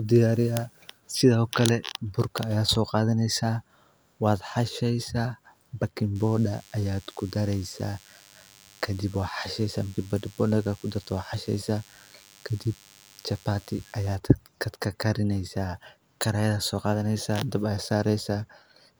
cuntadu waa hawl maalinle ah oo muhiim u ah oo baking powder nolosha bini’aadamka, maadaama ay jirku u baahan yahay nafaqo joogto ah. Si cunto loo diyaariyo, waxaa ugu horreeya in la doorto nooca cunto ee la doonayo, sida bariis, baasto,